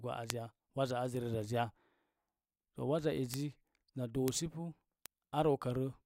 gwa'az ya waza azərəzzaz ya to waza ezi na doosipu ar ukarə